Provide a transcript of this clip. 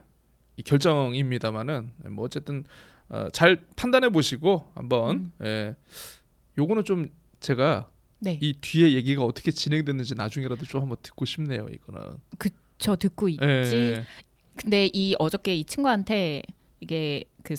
결정입니다만은 예, 뭐 어쨌든 어, 잘 판단해 보시고 한번 음. 예, 요거는 좀 제가 네. 이 뒤에 얘기가 어떻게 진행됐는지 나중에라도 좀 한번 듣고 싶네요. 이거는 그쵸 듣고 있지. 예. 예, 예. 근데 이 어저께 이 친구한테 이게 그